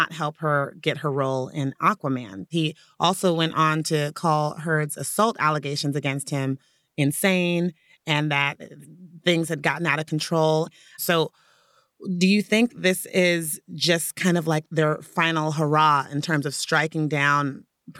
help her get her role in Aquaman. He also went on to call Heard's assault allegations against him insane and that things had gotten out of control. So, do you think this is just kind of like their final hurrah in terms of striking down